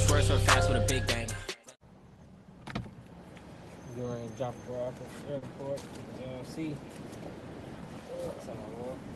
worse for fast with a big bang. Getting ready to drop her off at the airport. You know, see. That's on my boy.